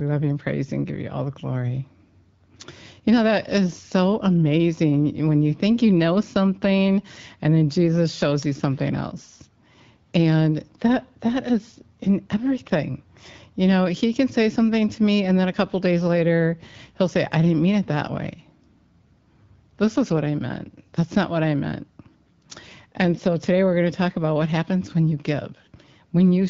We love you and praise you and give you all the glory. You know, that is so amazing when you think you know something and then Jesus shows you something else. And that that is in everything. You know, he can say something to me and then a couple days later he'll say, I didn't mean it that way. This is what I meant. That's not what I meant. And so today we're going to talk about what happens when you give, when you